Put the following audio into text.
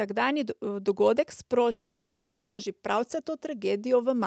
vsakdanji dogodek sproži pravcato tragedijo v malem.